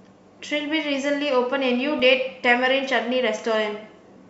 Trilby recently opened a new Date Tamarind Chutney restaurant